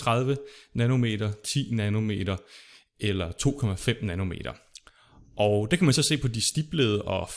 31 nanometer, 10 nanometer eller 2,5 nanometer. Og det kan man så se på de stiplede og